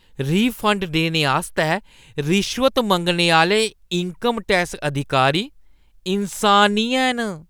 Refund देने आस्तै रिश्वत मंग्गने आह्‌ले इन्कम टैक्स अधिकारी इन्सान नेईं हैन।